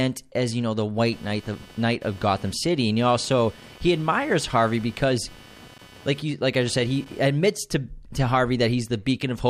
Dent as, you know, the white knight of knight of Gotham City. And he also he admires Harvey because like you like I just said, he admits to to Harvey that he's the beacon of